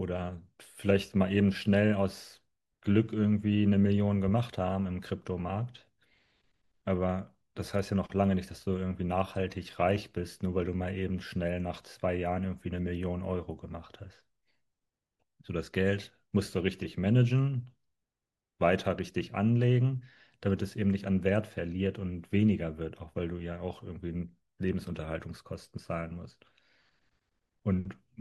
Oder vielleicht mal eben schnell aus Glück irgendwie eine Million gemacht haben im Kryptomarkt. Aber das heißt ja noch lange nicht, dass du irgendwie nachhaltig reich bist, nur weil du mal eben schnell nach zwei Jahren irgendwie eine Million Euro gemacht hast. So, das Geld musst du richtig managen, weiter richtig anlegen, damit es eben nicht an Wert verliert und weniger wird, auch weil du ja auch irgendwie Lebensunterhaltungskosten zahlen musst. Und